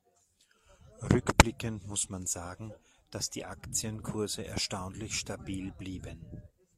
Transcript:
Rückblickend muss man sagen, dass die Aktienkurse erstaunlich stabil blieben.